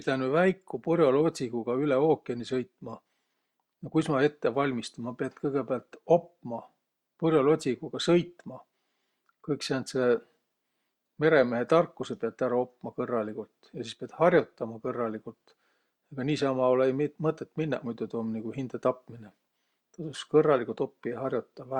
pidänüq väiku pur'oloodsiguga üle ookeani sõitma, no kuis ma ette valmista? Ma piät kõgõpäält opma pur'oloodsiguga sõitma. Kõik sääntseq meremehetarkusõq piät ärq opma kõrraligult. Ja sis piät har'otama kõrraligult. Egaq niisama olõ-õi met- mõtõt minnäq, tuu um nigu hindätapminõ. Tasos kõrraligult oppiq ja har'otaq,